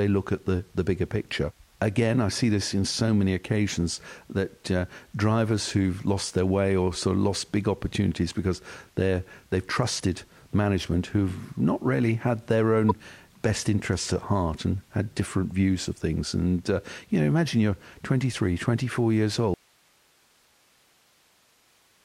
they look at the, the bigger picture. Again, I see this in so many occasions that uh, drivers who've lost their way or sort of lost big opportunities because they're, they've trusted management who've not really had their own best interests at heart and had different views of things. And, uh, you know, imagine you're 23, 24 years old.